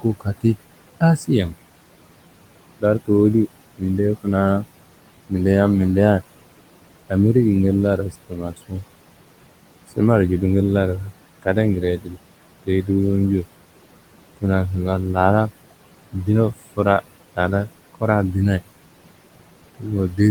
kati Asiyan. Lartu woli minde kuna minde yam mindeya Amerikkiyi ngillaro istimarsu, istamar judu ngillaro kadengide yedi deyi dowo njo. Kuna kingal lala dina a la kura dinaye tuwu deziyem